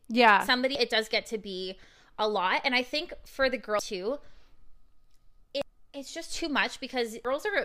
yeah. somebody, it does get to be a lot. And I think for the girls too, it's just too much because girls are